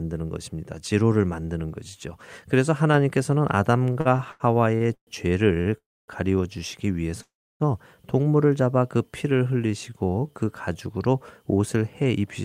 만드는 것입니다. 지로를 만드는 것이죠. 그래서 하나님께서는 아담과 하와의 죄를 가리워 주시기 위해서 동물을 잡아 그 피를 흘리시고 그 가죽으로 옷을 해